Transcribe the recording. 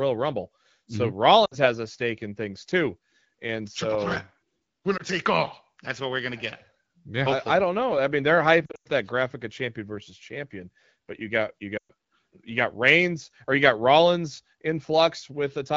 Royal Rumble. So mm-hmm. Rollins has a stake in things too. And so winner take all. That's what we're gonna get. Yeah, I, I, don't know. I mean, they're hyping up that graphic of champion versus champion, but you got you got you got Reigns or you got Rollins in flux with the